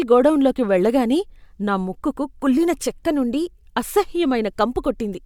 గోడౌన్లోకి వెళ్లగానే, నా ముక్కుకు కుళ్ళిన చెక్క నుండి అసహ్యమైన కంపు కొట్టింది.